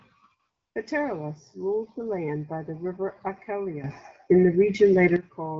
Pterelaus ruled the land by the River Achelous, in the region later called